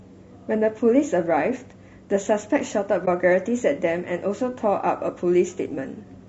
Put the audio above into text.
when the police arrived the suspect shouted vulgarities at them and also tore up a police statement